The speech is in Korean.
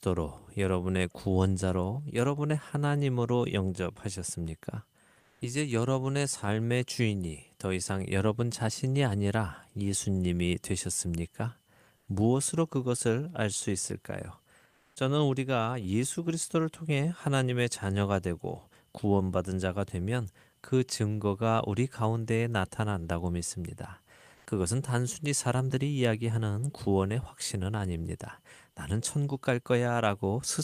여러분의 구원자로, 여러분의 하나님으로 영접하셨습니까? 이제 여러분의 삶의 주인이 더 이상 여러분 자신이 아니라 예수님이 되셨습니까? 무엇으로 그것을 알 수 있을까요? 저는 우리가 예수 그리스도를 통해 하나님의 자녀가 되고 구원받은 자가 되면 그 증거가 우리 가운데에 나타난다고 믿습니다. 그것은 단순히 사람들이 이야기하는 구원의 확신은 아닙니다. 나는 천국 갈 거야 라고